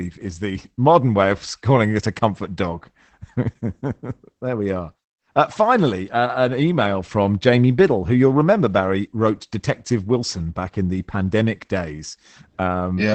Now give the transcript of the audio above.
is the modern way of calling it a comfort dog. there we are. Uh, finally, uh, an email from Jamie Biddle, who you'll remember, Barry, wrote Detective Wilson back in the pandemic days. Um, yeah.